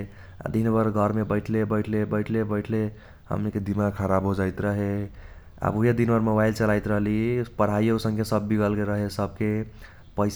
आ दिनभर घरमे बैठले बैठले बैठले बैठले हमनीके दिमाग खराब होजाइत रहे । आब उइहे दिनभर मोबाईल चलाइत रहली परहाइयो उसङ्के सब बिगर गेल रहे सबके । पैसा